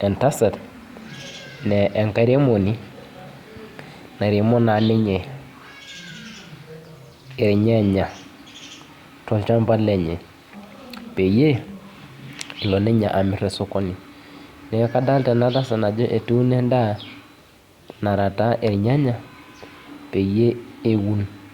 entasat na enkairemoni nairemo na ninye irnyanya tolchamba lenye peyie elo ninye amir tosokoni neaku kadolta enatasa ajo etuuno endaa nara taa ornyanya peyie eun